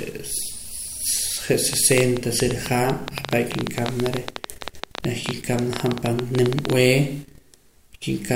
je' sesenta sa rihaab' ahpare' kinkamna reh reh kinkamna han pan nim b'ee kinkamna